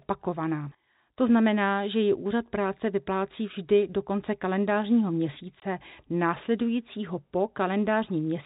opakovaná. To znamená, že ji úřad práce vyplácí vždy do konce kalendářního měsíce následujícího po kalendářním